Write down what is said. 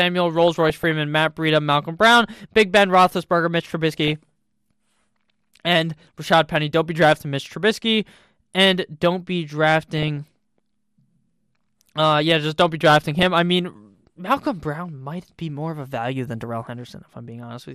Samuel, Rolls Royce Freeman, Matt Breida, Malcolm Brown, Big Ben Roethlisberger, Mitch Trubisky, and Rashad Penny. Don't be drafting Mitch Trubisky, and don't be drafting. Uh, yeah, just don't be drafting him. I mean, Malcolm Brown might be more of a value than Darrell Henderson, if I'm being honest with